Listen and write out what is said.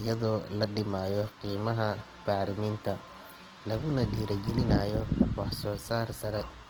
iyadoo la dhimayo qiimaha bacriminta laguna dhiirrigelinayo wax-soo-saar sare.